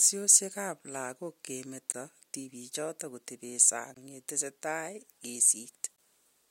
ketesyosek ab lagook kemeto tibiichoto kotebe sang yatesetai ak kesiit